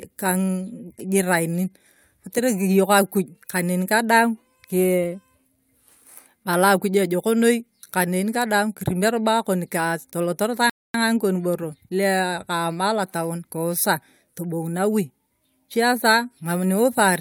ng’ikajiranin kotere kiyok akuj kaneni kadaang iye iye abala akuj ejok noi kanani kadaang kirimio akon kas, torot tang’aa ng’ikon boro lue kama alataon kiusa, tobong nawui echiesa mam nyiesari,